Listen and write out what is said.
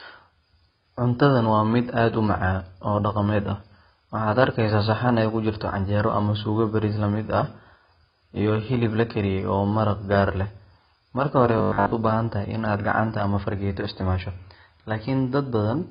Cuntadan waa mid aad u macaan oo dhaqameed ah. Waxaad arkeysaa saxan ay ku jirto canjeero ama suugo bariis la mid ah iyo hilib la kariyay oo maraq yar leh. Marka hore waxaad u baahan tahay in aad gacanta ama fargeeto isticmaasho, laakiin dad badan